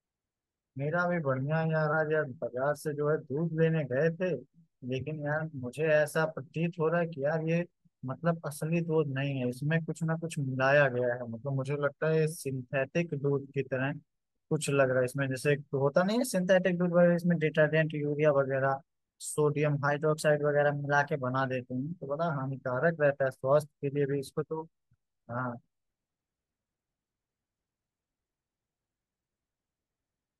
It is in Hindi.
मेरा भी बढ़िया है यार आज यार बाजार से जो है दूध लेने गए थे लेकिन यार मुझे ऐसा प्रतीत हो रहा है कि यार ये मतलब असली दूध नहीं है इसमें कुछ ना कुछ मिलाया गया है मतलब मुझे लगता है ये सिंथेटिक दूध की तरह कुछ लग रहा है इसमें जैसे एक होता नहीं है सिंथेटिक दूध वगैरह इसमें डिटर्जेंट यूरिया वगैरह सोडियम हाइड्रोक्साइड वगैरह मिला के बना देते हैं तो बड़ा हानिकारक रहता है स्वास्थ्य के लिए भी इसको तो हाँ